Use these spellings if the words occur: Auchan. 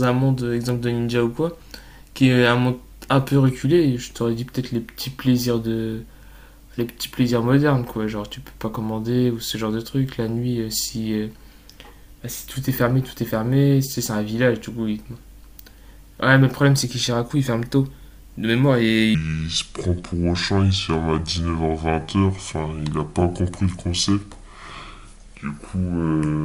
un monde, euh, exemple de ninja ou quoi, qui est un monde un peu reculé, je t'aurais dit peut-être les petits plaisirs de les petits plaisirs modernes, quoi. Genre, tu peux pas commander ou ce genre de truc. La nuit, euh, si, euh, bah, si tout est fermé, tout est fermé. Tu c'est un village, du coup. il- Ouais, mais le problème, c'est qu'Ishiraku, il ferme tôt. De mémoire, il, il se prend pour Auchan, il se ferme à 19h-20h. Enfin, il a pas compris le concept. Du coup, euh,